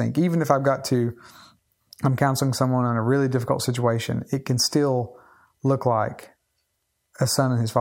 sync. Even if I've got to I'm counseling someone on a really difficult situation, it can still look like a son and his